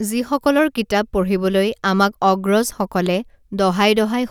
যিসকলৰ কিতাপ পঢ়িবলৈ আমাক অগ্ৰজসকলে দহাই দহাই